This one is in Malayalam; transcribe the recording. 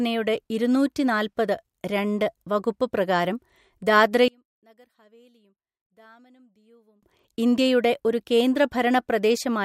ഇരുന്നൂറ്റിനാല്പത് (രണ്ട്) വകുപ്പ് പ്രകാരം ദാദ്രയും നഗർ ഹവേലിയും ദാമനും ദിയുവും ഇന്ത്യയുടെ ഒരു കേന്ദ്രഭരണ പ്രദേശമായി